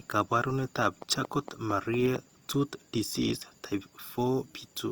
kaabarunetap Charcot Marie Tooth disease type 4B2?